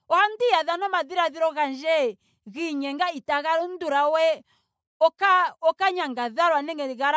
Ohandiiyadha nomadhiladhilo gandje giinyenga itaaga landula we oka- okanyangadhalwa nenge ga